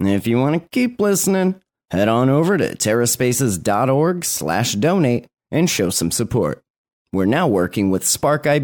And if you want to keep listening, head on over to TerraSpaces.org slash donate and show some support. We're now working with Spark